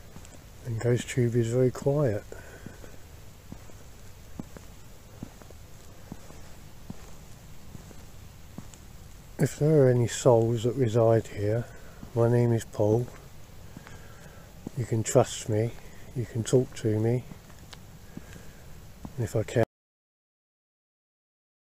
and Ghost Tube is very quiet if there are any souls that reside here my name is Paul you can trust me you can talk to me and if I can